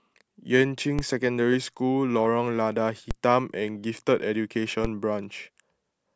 Yuan Ching Secondary School Lorong Lada Hitam and Gifted Education Branch